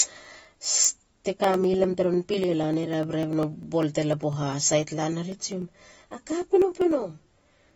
tekami lam teron pile neriu berebana ball te lapo ha sait lanaieri tsiom aka pinpino